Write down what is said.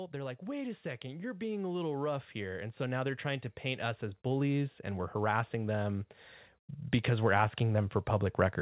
they're like, wait a second, you're being a little rough here. And so now they're trying to paint us as bullies and we're harassing them because we're asking them for public records